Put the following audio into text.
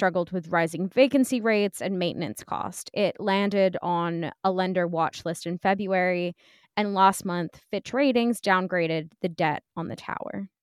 struggled with rising vacancy rates and maintenance cost. It landed on a lender watch list in February, and last month, Fitch Ratings downgraded the debt on the tower.